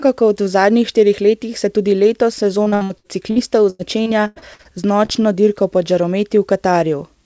kot v zadnjih štirih letih se tudi letos sezona motociklistov začenja z nočno dirko pod žarometi v Katarju.